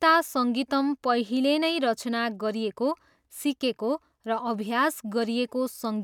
सङ्गीतम पहिले नै रचना गरिएको, सिकेको र अभ्यास गरिएको